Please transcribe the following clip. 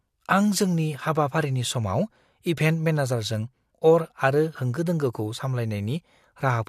आं जोंनि हाबाफारिनि समाव इभेन्ट मेनेजारजों अर आरो होंगो दोंगोखौ सामलायनायनि